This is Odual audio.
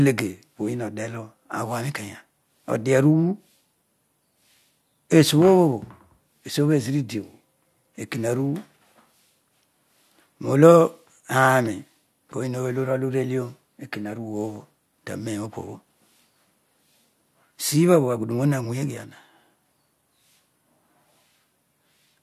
ekeleke oyiin odelo akua mikeya ade aruwu esiobhobho esiobho ezira udiobho ekimaruwu nolo aarol poyiin aooy olo urol urelaam nekinaruwuobho tanero opobho sibhabho agudun obho na weghian